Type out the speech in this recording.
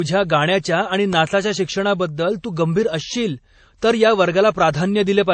तुझ्या गाण्याच्या आणि नाचाच्या शिक्षणाबद्दल तू गंभीर असशील तर या वर्गाला प्राधान्य दिलं